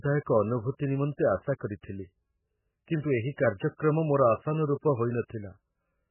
ଅନୁଭୂତି ନିମନ୍ତେ ଆଶା କରିଥିଲି, କିନ୍ତୁ ଏହି କାର୍ଯ୍ୟକ୍ରମ ମୋର ଆଶାନୁରୂପ ହୋଇନଥିଲା,